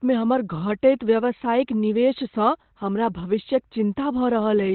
हमर घटैत व्यावसायिक निवेशसँ हमरा भविष्यक चिन्ता भऽ रहल